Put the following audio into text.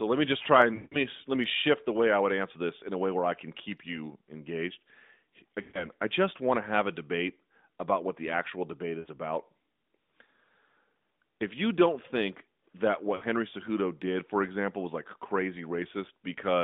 let me just try and me let me shift the way I would answer this in a way where I can keep you engaged. I just want to have a debate about what the actual debate is about. If you don't think that what Henry Cejudo did, for example, was like crazy racist because